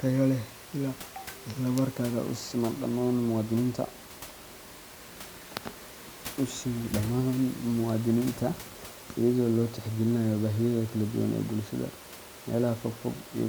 tayo leh, isla markaana u siman dhammaan muwaadiniinta, iyadoo la tixgelinayo baahiyaha kala duwan ee bulshada, meelaha fogfog iyo